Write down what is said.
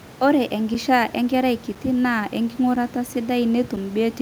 ore enkishaa enkerai kiti naa enking'urata sidai netum biotishu